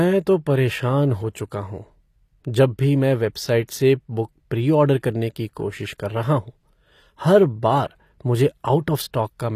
मैं तो परेशान हो चुका हूँ, जब भी मैं वेबसाइट से बुक प्री ऑर्डर करने की कोशिश कर रहा हूँ, हर बार मुझे आउट ऑफ़ स्टॉक का